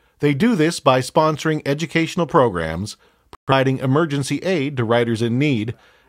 They do this by sponsoring educational programs, providing emergency aid to writers in need,